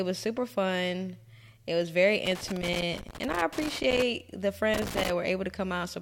was super fun. It was very intimate, and I appreciate the friends that were able to come out and